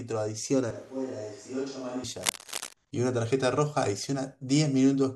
adiciona después de las 18 amarillas y una tarjeta roja, adiciona 10 minutos,